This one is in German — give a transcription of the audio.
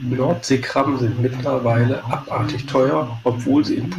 Nordseekrabben sind mittlerweile abartig teuer, obwohl sie in